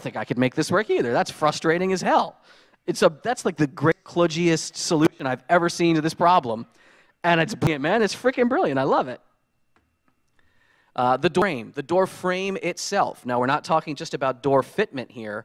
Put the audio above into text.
think I could make this work either. That's frustrating as hell. It's a that's like the greatest, kludgiest solution I've ever seen to this problem, and it's brilliant, man. It's freaking brilliant. I love it. Uh, the door frame, the door frame itself. Now, we're not talking just about door fitment here,